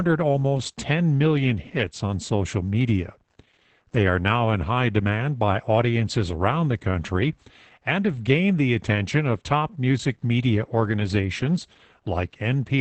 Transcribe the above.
garnered almost 10 million hits on social media. They are now in high demand by audiences around the country and have gained the attention of top music media organizations like NPR